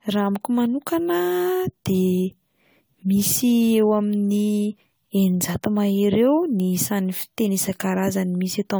Raha amiko manokana de misy eo amin'ny eninjato mahery eo ny isan'ny fiteny isan-karazany misy eto